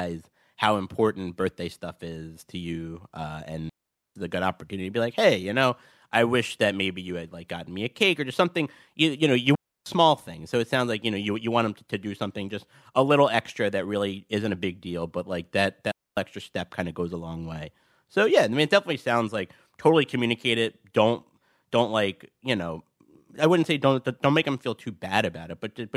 how important birthday stuff is to you. Uh, and is a good opportunity to be like, hey, you know, I wish that maybe you had like gotten me a cake or just something. You, you know, you small things, so it sounds like you know you you want them to, to do something just a little extra that really isn't a big deal, but like that that extra step kind of goes a long way. So yeah, I mean, it definitely sounds like totally communicate it. Don't don't like you know. I wouldn't say don't don't make them feel too bad about it, but